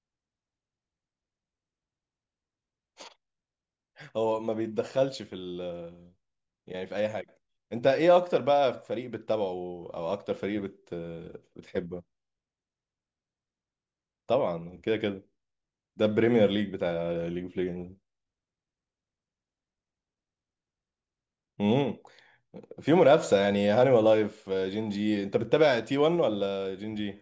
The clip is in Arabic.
هو ما بيتدخلش في ال يعني في اي حاجة انت ايه اكتر بقى فريق بتتابعه او اكتر فريق بت بتحبه طبعا كده كده ده البريمير ليج بتاع ليج اوف ليجندز امم في منافسه يعني هانيمال لايف جين جي انت بتتابع تي 1 ولا جين جي